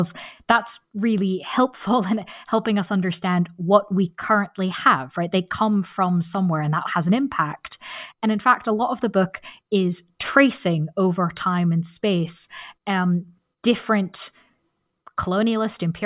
that's really helpful in helping us understand what we currently have, right? They come from somewhere and that has an impact. And in fact, a lot of the book is tracing over time and space um, different colonialist,